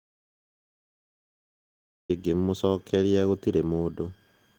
ngĩmucokeria, gutĩre mundu.'